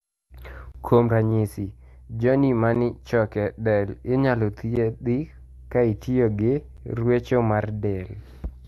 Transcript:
Kuom ranyisi, jony many choke del inyalo thiethi ka itiyo fi ruecho mar del.